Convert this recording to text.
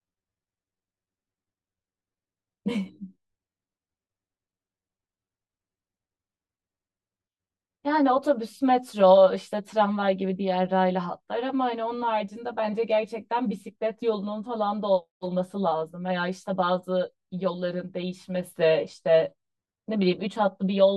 Yani otobüs, metro, işte tramvay gibi diğer raylı hatlar ama hani onun haricinde bence gerçekten bisiklet yolunun falan da ol- olması lazım. Veya işte bazı yolların değişmesi, işte ne bileyim üç hatlı bir yol